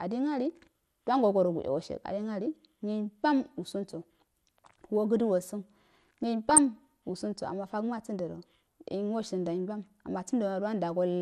adin ali duamgo goragu e woshegə adin ali nyin amban usunso wogama ususma nyile mbam togama usuko ama tagama bundodu amwosundun neban sundorna duwan andugol